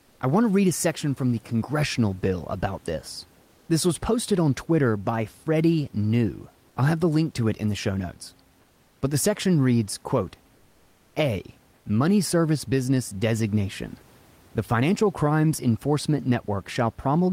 I want to read a section from the congressional bill about this. This was posted on Twitter by Freddie New. I'll have the link to it in the show notes. But the section reads, quote, A. Money Service Business Designation. The Financial Crimes Enforcement Network shall promulgate